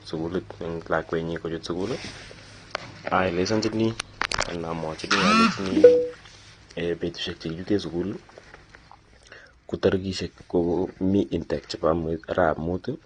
en lakwenyin kochut sukul i, aelesanchini anan amwachini alechini petishek che kiite sukul ko tarikishek anan mi intake arawet ap mut,